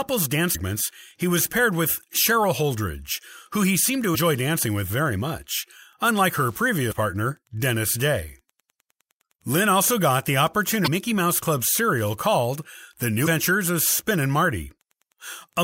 couple's dancing segments, he was paired with Cheryl Holdridge, who he seemed to enjoy dancing with very much, unlike her previous partner, Dennis Day. Lynn also got the opportunity Mickey Mouse Club serial called The New Adventures of Spin and Marty.